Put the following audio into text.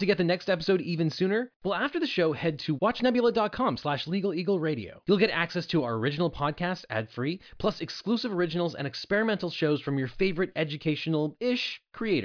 to get the next episode even sooner? Well, after the show, head to watchnebula.com slash legal eagle radio. You'll get access to our original podcasts, ad-free, plus exclusive originals and experimental shows from your favorite educational-ish creators.